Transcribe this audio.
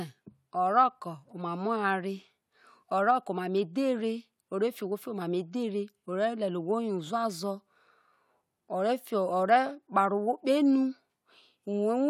oro ko emamo oware oroko emamo edhere ore fio owho fio emamo edhen ore le uve ohwo o yo uzuazo ore fio ore kpare owho kpe enu uwo